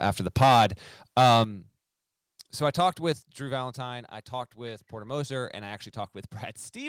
after the pod. Um, so I talked with Drew Valentine, I talked with Porter Moser, and I actually talked with Brad